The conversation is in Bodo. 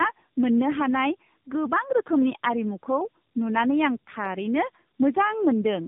मोन्नो हानाय गोबां रोखोमनि आरिमुखौ नुनानै आं थारैनो मोजां मोन्दों।